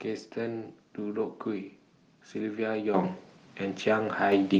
Gaston Dutronquoy Silvia Yong and Chiang Hai Ding